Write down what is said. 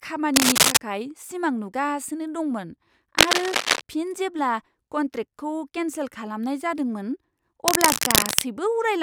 खामानिनि थाखाय सिमां नुगासिनो दंमोन आरो फिन जेब्ला कन्ट्रेक्टखौ केन्सेल खालामनाय जादोंमोन, अब्ला गासैबो